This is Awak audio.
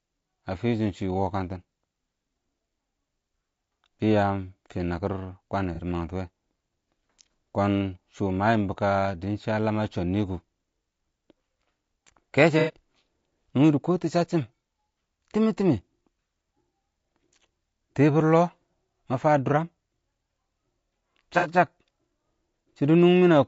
ə fɪ shʊ shɪɪng yɔɔ kəng tɪn, bɪ yəng fɪɪn nəkɪr kɔmɛ dɪ məng tʊ wɛ, kɔn shʊ mə yɪmbɔ kə dɪn shɪ a ləəm ə chɔn nɛ kʊ, kɛshɛ nʊngyɪ dɪ kɔɔ tʊ səcchɪm, tɪmɪ-tɪmɪ tɪbɪr lɔɔ mə fəə ə dʊrəm chək-chək shɪdɔ nʊngmɪn nə